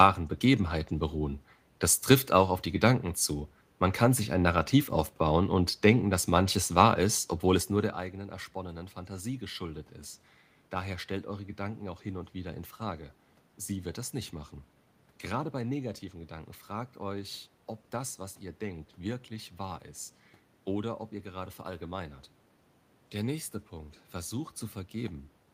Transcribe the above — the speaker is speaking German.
wahren Begebenheiten beruhen. Das trifft auch auf die Gedanken zu. Man kann sich ein Narrativ aufbauen und denken, dass manches wahr ist, obwohl es nur der eigenen ersponnenen Fantasie geschuldet ist. Daher stellt eure Gedanken auch hin und wieder in Frage. Sie wird das nicht machen. Gerade bei negativen Gedanken fragt euch, ob das, was ihr denkt, wirklich wahr ist oder ob ihr gerade verallgemeinert. Der nächste Punkt. Versucht zu vergeben.